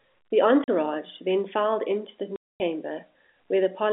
The entourage then filed into the new Chamber, where the parliamentary